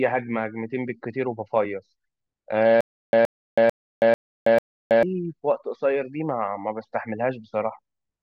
هجمة هجمتين بالكتير وبفيص آه، عالي في وقت قصير دي ما ما بستحملهاش بصراحة